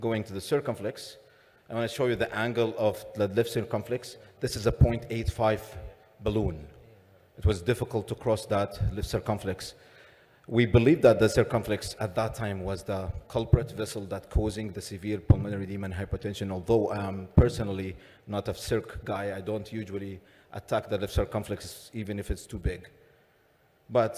going to the circumflex. I want to show you the angle of the left circumflex. This is a 0.85 balloon. It was difficult to cross that lift circumflex. We believe that the circumflex at that time was the culprit vessel that causing the severe pulmonary edema and hypertension, although I'm personally not a circ guy. I don't usually attack the left circumflex, even if it's too big. But